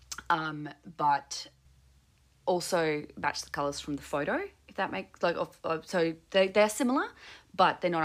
um, but also match the colors from the photo, if that makes like, so they, they're similar, but they're not